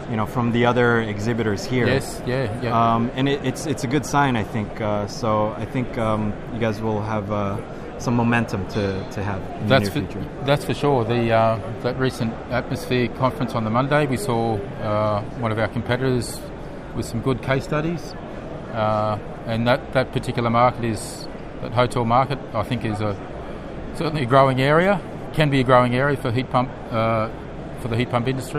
you know, from the other exhibitors here. Yes, yeah, yeah. Um, and it, it's it's a good sign, I think. Uh, so I think um, you guys will have uh, some momentum to, to have in that's the near for, future. That's for sure. The uh, that recent Atmosphere conference on the Monday, we saw uh, one of our competitors with some good case studies, uh, and that that particular market is that hotel market. I think is a certainly a growing area. Can be a growing area for heat pump uh, for the heat pump industry